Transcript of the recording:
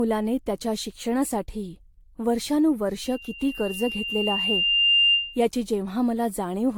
मुलाने त्याच्या शिक्षणासाठी वर्षानुवर्षं किती कर्ज घेतलेलं आहे याची जेव्हा मला जाणीव